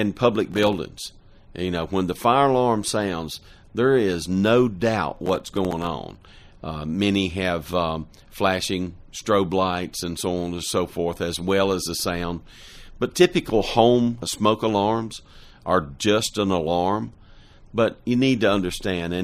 public buildings, you know, when the fire alarm sounds, there is no doubt what's going on. Uh, many have um, flashing strobe lights and so on and so forth, as well as the sound. But typical home smoke alarms are just an alarm. But you need to understand, and